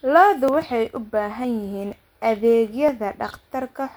Lo'du waxay u baahan yihiin adeegyada dhakhtarka